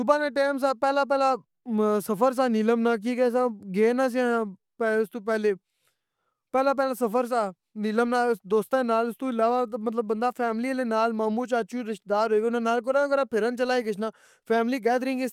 صبح نا ٹیم سا پہلا پہلا سفر سا نیلم نا، کیاں کے اسساں گئے نے سیاں استو پہلے، پہلا پہلا سفر سا نیلم نا، دوستاں نال مطلب کے استاں پہلے بندہ فیملی والے نال مامو چاچو رشتے دار ہیں، اننا نال کدھا نا کدھے پہرن چلا ای گچھنا، فیملی گیدرنگ اس